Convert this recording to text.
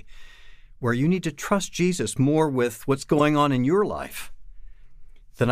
where you need to trust Jesus more with what's going on in your life, then I